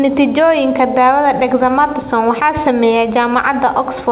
Natiijooyinka daawada dexamethasone waxaa sameeyay Jaamacadda Oxford.